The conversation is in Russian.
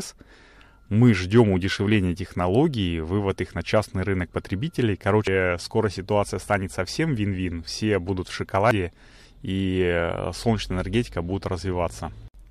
мы ждем удешевления технологий, вывод их на частный рынок потребителей. Короче, скоро ситуация станет совсем вин-вин, все будут в шоколаде, и э, солнечная энергетика будет развиваться.